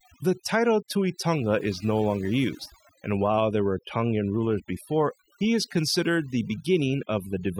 The title Tuitonga is no longer used, and while there were Tongan rulers before he is considered the beginning of the